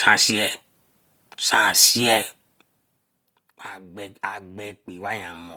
Sasie agbe ekpee waya amor